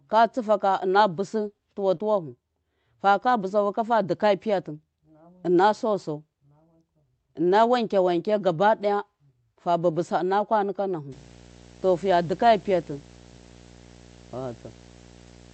ka tsɨfaka ɨna bɨsa tuwa tuwa fu faka bɨsafu ka fa dɨkaya piyatɨ ɨna soso ɨna wanke wanke gaba ɗaya fa babɨsa ɨna kwanɨka nafu to fɨya dɨkaya piyatɨ, wato.